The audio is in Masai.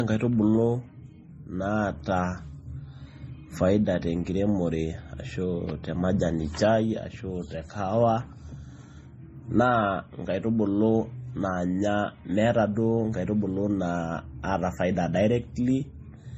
inkaitubulu naata faida tenkiremore ashu, te majani chai ashu te kahawa naa inkaitubulu naata, naa meata faida directly,